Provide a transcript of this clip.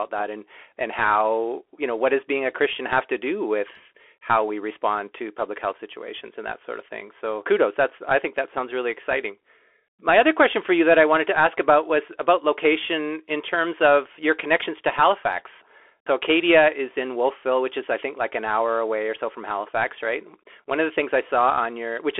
that and, and how, you know, what does being a Christian have to do with how we respond to public health situations and that sort of thing. So kudos. That's, I think that sounds really exciting. My other question for you that I wanted to ask about was about location in terms of your connections to Halifax. So Acadia is in Wolfville, which is I think like an hour away or so from Halifax, right? One of the things I saw on your, which